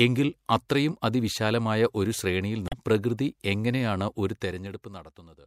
എങ്കിൽ അത്രയും അതിവിശാലമായ ഒരു ശ്രേണിയിൽനിന്ന് പ്രകൃതി എങ്ങനെയാണ് ഒരു തെരഞ്ഞെടുപ്പ് നടത്തുന്നത്?